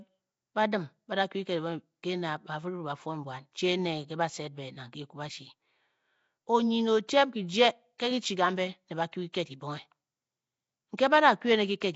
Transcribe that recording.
ba-dim ba-da-kyu kiked kyibonge ke na mbe ba-ryu ng mbe ba-fwon bwan chi ene nke ba-sed be nang ke ekwabashi onyi ne otyep, kyije nke kyi-chi kambe mbe be-kyu kyiked, kibonge ke ba-kyu ene kyiked